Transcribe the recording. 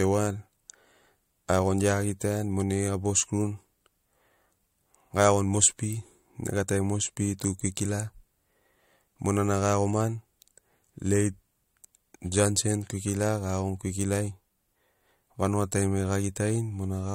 ewani a iagoni gia a gitaiani monai a bos kruni gaiagoni mosbi negatari mosbi tu kwikila monana ga iagomani leit junction kwikila ga iagoni kwikila ai vanuga tarimari ga gitarini monai ga